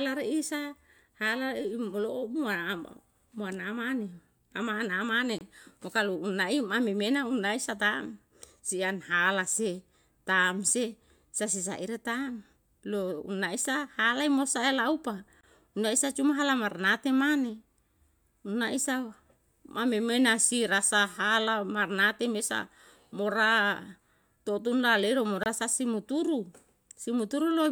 re isa hala imolou imolou amane amane kalu naim amemena naim satam siam halase tamse sisa sisa ira tam lo na isa hala mo saela opa na isa cuma hala marnate man na isa hu mamemena sih rasa hala marnate mesa mora totun lale morasasi moturu si moturu mo